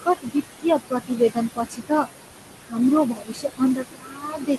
विकट वित्तीय प्रतिवेदनपछि त हाम्रो भविष्य अन्धकार देखिएको